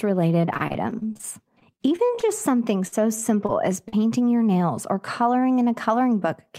related items. Even just something so simple as painting your nails or coloring in a coloring book